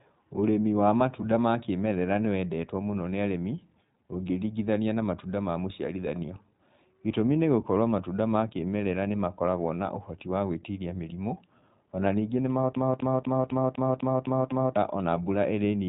Ũrĩmi wa matunda ma kĩmerera nĩwendetwo mũno nĩ arĩmi, ũngĩringithania na matunda ma mũciarithanio. Gĩtũmi nĩ gũkorwo matunda ma kĩmerera nĩ makoragwo na ũhoti wa gwĩtiria mĩrimũ o na ningĩ nĩ mahotaga ona mbura ĩrĩ